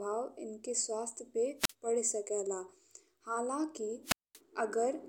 प्रभावित इनके स्वास्थ्य पे पड़ि सकेला। हालांकि अगर